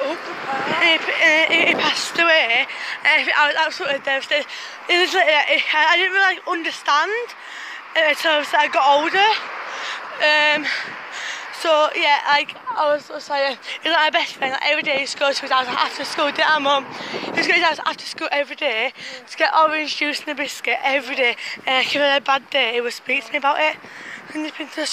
up. And he, he, he passed away. And uh, I was absolutely devastated. It was like, I didn't really like, understand until so I got older. Um, so yeah, like I was just like, he's like my best friend. Like, every day he goes to his house after school. Did my mum? He's going to his house after school every day to get orange juice and a biscuit every day. And if he had a bad day, he would speak to me about it. And he's been to the